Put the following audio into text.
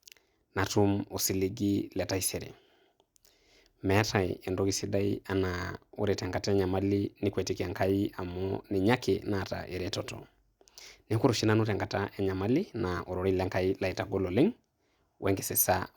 natum osiligi letaisere ,meeta entoki sidai ena ore tenkata enyamali nikwetiki enkai amu ninye ake naata eretoto, niaku ore oshi nanu tenkata enyamali na ororei lenkai laitagol oleng wenkisisa